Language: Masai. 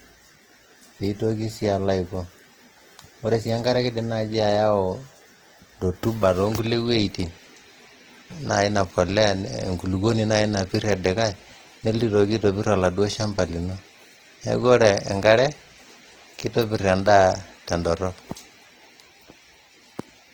piitoki sii alo aiko. Ore sii enkare kiidim naaji ayau rotuba too nkulie wueitin nai ina polea, enkuluponi napir elikai neeltu aitoki aitopir oladuo shamba lino, neeku ore enkare kitobir endaa tendorop.